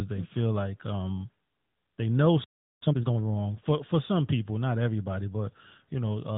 they feel like um, they know something's going wrong for for some people, not everybody, but you know